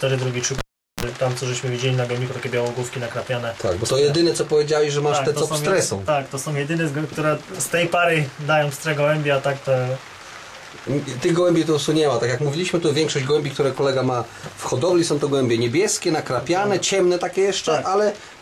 cztery, drugi trzy tam co żeśmy widzieli na goniku, takie białogłówki nakrapiane. Tak, bo to jedyne co powiedziałeś, że masz tak, te co pstresą. Tak, to są jedyne, które z tej pary dają pstrego gołębia, tak te tych gołębi to usunięła. Tak jak mówiliśmy, to większość gołębi, które kolega ma w hodowli, są to gołębie niebieskie, nakrapiane, tak. ciemne takie jeszcze, tak. ale